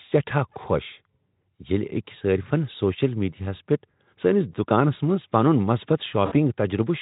سیٹھاہ خوش ییٚلہ أکۍ صٲرفن سوشل میڈیاہس پیٹھ سٲنس دکانس منٛز پنن مثبت شاپنگ تجربہٕ